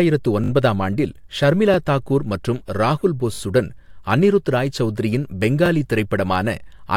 இரண்டாயிரத்து ஒன்பதாம் ஆண்டில், ஷர்மிளா தாகூர் மற்றும் ராகுல் போஸுடன் அன்னிருத் ராய் சவுத்ரியின் பெங்காலி திரைப்படமான